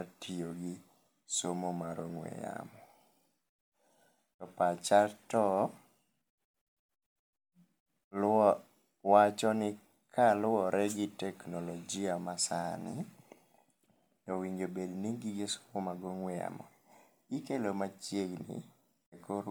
tiyo gi ong'we yamo. To pacha to wachoni kaluore gi teknolojia masani owinjo obed ni gige somo mag ong'we yamo gi ikelo machiegni e kor